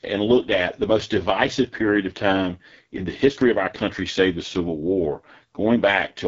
and looked at the most divisive period of time in the history of our country, save the Civil War, going back to